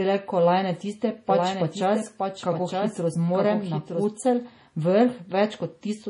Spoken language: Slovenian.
bile kolajne tiste, pač pa čas, kako hitro zmorem na Kucelj, vrh, več kot tisoč